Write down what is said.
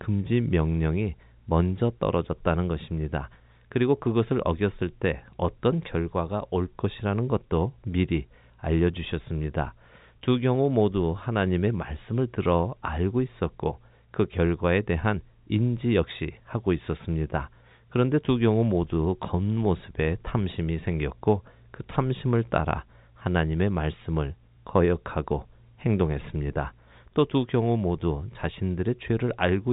금지 명령이 먼저 떨어졌다는 것입니다. 그리고 그것을 어겼을 때 어떤 결과가 올 것이라는 것도 미리 알려주셨습니다. 두 경우 모두 하나님의 말씀을 들어 알고 있었고 그 결과에 대한 인지 역시 하고 있었습니다. 그런데 두 경우 모두 겉모습에 탐심이 생겼고 그 탐심을 따라 하나님의 말씀을 거역하고 행동했습니다. 또 두 경우 모두 자신들의 죄를 알고